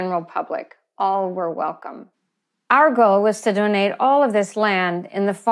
general public. All were welcome. Our goal was to donate all of this land in the